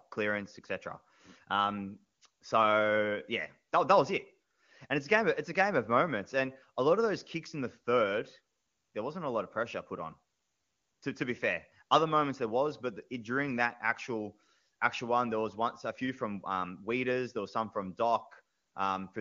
clearance, etc. Um, so yeah, that, that was it. And it's a game. Of, it's a game of moments, and a lot of those kicks in the third, there wasn't a lot of pressure put on. To, to be fair, other moments there was, but during that actual actual one, there was once a few from um, Weeders, there was some from Doc um, through